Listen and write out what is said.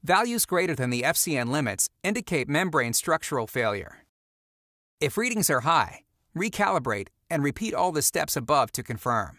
Values greater than the FCN limits indicate membrane structural failure. If readings are high, recalibrate and repeat all the steps above to confirm.